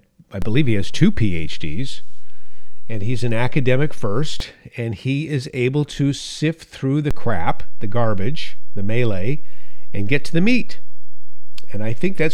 I believe, he has two PhDs, and he's an academic first, and he is able to sift through the crap, the garbage, the melee, and get to the meat. And I think that's